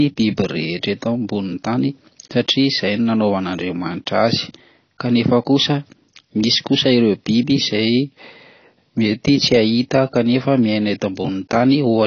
ny biby rehetra eto ambonin'ny tany satria izay no nanaovan'Andriamanitra azy, kanefa kosa misy kosa ireo biby izay mety tsy hahita kanefa miaina eto ambonin'ny tany, ohatra